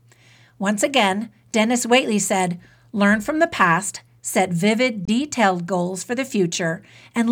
Once again, Dennis Waitley said, Learn from the past Set vivid, detailed goals for the future and